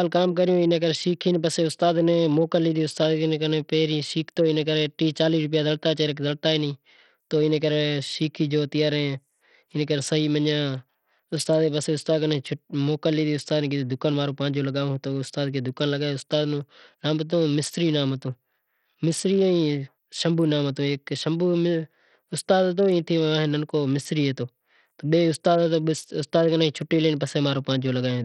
کام کریو سیکھے پسے استاد کنیں موکل لیدہی پہری شیکھتو تو ٹیہہ چالیہہ روپیا زڑتا چا رے زڑتا ئی نتھی شیکھے گیو استاد پسے موکل ملی، کہیو دکان پانجو لگاواں، استاد کیدہو دکان لگائو۔ استاد نو نام ہتو مصری مصری ائیں شمبھو نام ہتو بئی استاد ہتا۔ استاد کناں سوٹی لئی پسے پانجو دکان